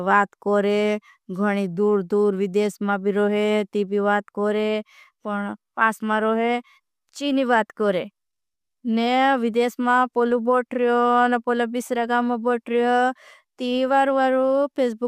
वात कोरे घणी दूर दूर विदेश मा भी रोहे ती भी वात कोरे। पास मा रोहे ची नी वात कोरे ने विदेश मा पोलू। बोट रियो ने पोला बिसरा गाम मा बोट रियो ती वार वार फेस्बुक।